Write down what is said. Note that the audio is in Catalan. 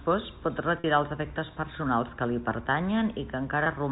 L'espòs pot retirar els efectes personals que li pertanyen i que encara